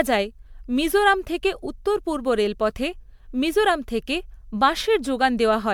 যায় মিজোরাম থেকে উত্তর পূর্ব রেলপথে মিজোরাম থেকে বাঁশের জোগান দেওয়া